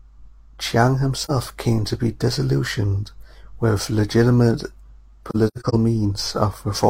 Chiang himself came to be disillusioned with legitimate political means of reform.